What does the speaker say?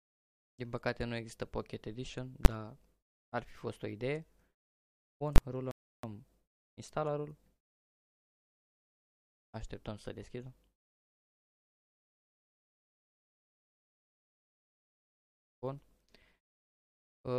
Din păcate nu există Pocket Edition, dar ar fi fost o idee. Bun, rulăm instalarul. Așteptăm să deschidă. Bun.